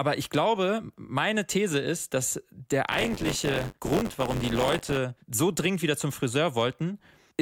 Aber ich glaube, meine These ist, dass der eigentliche Grund, warum die Leute so dringend wieder zum Friseur wollten,